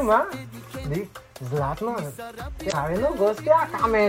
а? Дик, златно. Ке да но гости, а камерен